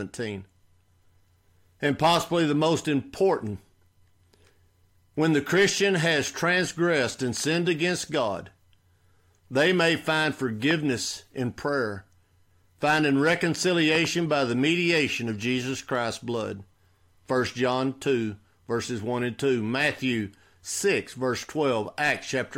17. And possibly the most important, when the Christian has transgressed and sinned against God, they may find forgiveness in prayer, finding reconciliation by the mediation of Jesus Christ's blood. 1 John 2, verses 1 and 2, Matthew 6, verse 12, Acts chapter